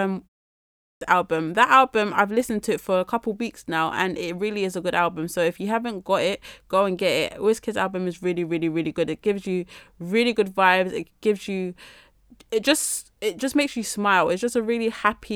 um album. That album, I've listened to it for a couple weeks now, and it really is a good album. So if you haven't got it, go and get it. Wizkid's album is really, really, really good. It gives you really good vibes. It gives you, it just, it just makes you smile. It's just a really happy